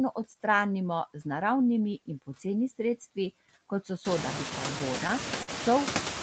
odstranimo z naravnimi in poceni sredstvi, kot so soda bikarbona, sol,